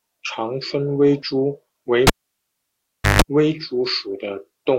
长春微蛛为微蛛属的动